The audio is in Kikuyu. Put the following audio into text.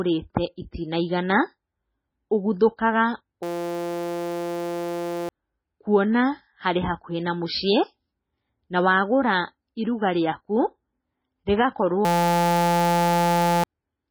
ũragũrĩte itinaigana ũguthũkaga kuona harĩ hakuhĩ na mũciĩ. Na wagũra iruga rĩaku rĩgakorwo